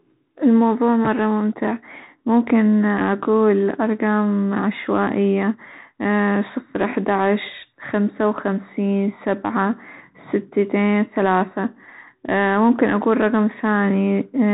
الموظوع مرة ممتع، ممكن أقول أرقام عشوائية، صفر، احداعشر، خمسة وخمسين، سبعة، ستتين، ثلاثة، ممكن أقول رقم ثاني